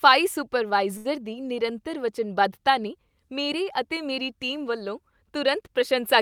ਸਫ਼ਾਈ ਸੁਪਰਵਾਈਜ਼ਰ ਦੀ ਨਿਰੰਤਰ ਵਚਨਬੱਧਤਾ ਨੇ ਮੇਰੇ ਅਤੇ ਮੇਰੀ ਟੀਮ ਵੱਲੋਂ ਤੁਰੰਤ ਪ੍ਰਸ਼ੰਸਾ